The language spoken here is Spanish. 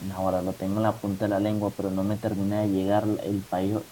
No, Ahora lo tengo en la punta de la lengua, pero no me termina de llegar el país, o-